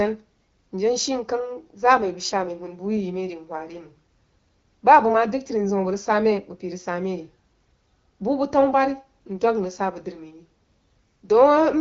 jen njen shii nkang zaa mai bəg shaa məi laad buh yi yi mai re nwha re mang bah abəg dəg tri nzəm abəg rig sah mai bəg rig sah mai ayai buh bəj tanububari ndog mrig sah bəg drí məi ri daun